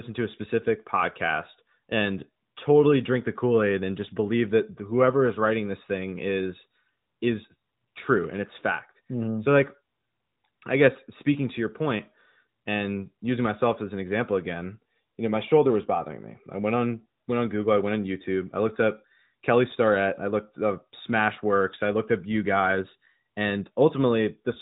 listen to a specific podcast and totally drink the kool-aid and just believe that whoever is writing this thing is is true and it's fact mm. so like i guess speaking to your point and using myself as an example again you know my shoulder was bothering me i went on went on google i went on youtube i looked up Kelly Starrett. I looked up Smashwerx. I looked up you guys, and ultimately the